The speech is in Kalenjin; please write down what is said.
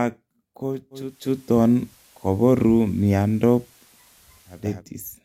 ko chuton koboruu miandop Diabetes